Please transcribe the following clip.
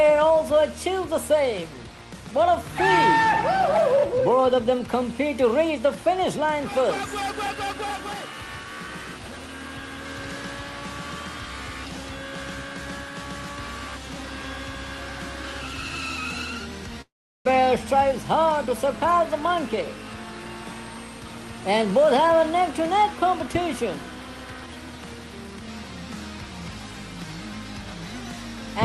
also achieved the same. What a feat! Both of them compete to reach the finish line first. bear strives hard to surpass the monkey. And both have a neck-to-neck -neck competition.